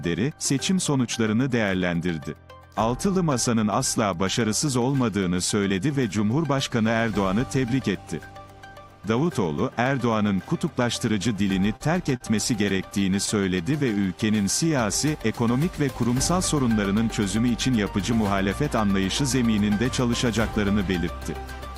lideri, seçim sonuçlarını değerlendirdi. Altılı Masa'nın asla başarısız olmadığını söyledi ve Cumhurbaşkanı Erdoğan'ı tebrik etti. Davutoğlu, Erdoğan'ın kutuplaştırıcı dilini terk etmesi gerektiğini söyledi ve ülkenin siyasi, ekonomik ve kurumsal sorunlarının çözümü için yapıcı muhalefet anlayışı zemininde çalışacaklarını belirtti.